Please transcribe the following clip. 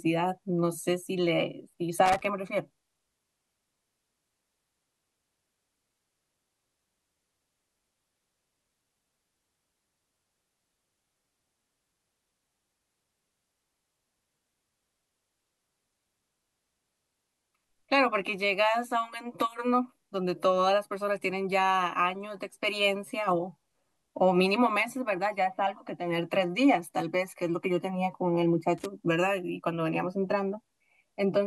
No sé si le, si sabe a qué me refiero. Claro, porque llegas a un entorno donde todas las personas tienen ya años de experiencia o, o mínimo meses, ¿verdad? Ya es algo que tener tres días, tal vez, que es lo que yo tenía con el muchacho, ¿verdad? Y cuando veníamos entrando. Entonces